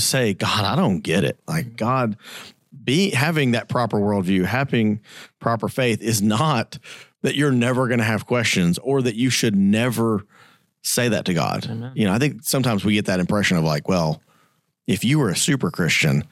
say, God, I don't get it. Like God, be having that proper worldview, having proper faith is not that you're never going to have questions or that you should never say that to God. Amen. You know, I think sometimes we get that impression of like, well, if you were a super Christian,